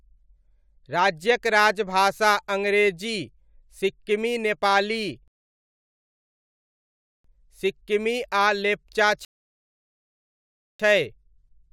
राज्यक राजभाषा अङ्ग्रेजी, सिक्किमी नेपाली, सिक्किमी आ लेप्चा छै।